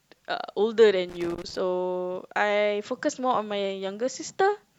uh older than you so I focus more on my younger sister